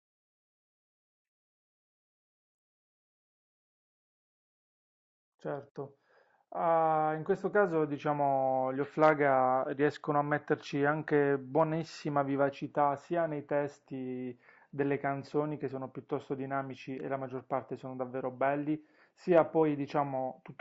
certo. Ah, in questo caso, diciamo, gli Offlaga riescono a metterci anche buonissima vivacità sia nei testi delle canzoni che sono piuttosto dinamici e la maggior parte sono davvero belli, sia poi, diciamo, tutto